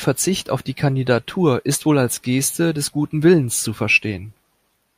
Verzicht auf die Kandidatur ist wohl als Geste des guten Willens zu verstehen.